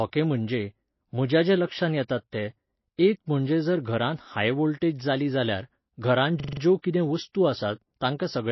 धोके म्हणजे, म्हज्या जे लक्षांत येतात ते, एक म्हणजे जर घरांत हाय वोलटेज जाली जाल्यार, घरांत ज्यो कितें वस्तू आसात, तांकां सगळ्यांक